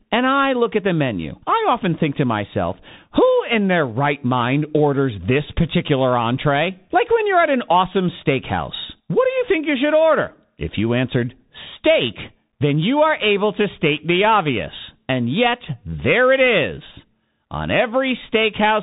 and I look at the menu, I often think to myself, who in their right mind orders this particular entree? Like when you're at an awesome steakhouse, what do you think you should order? If you answered steak, then you are able to state the obvious. And yet, there it is on every steakhouse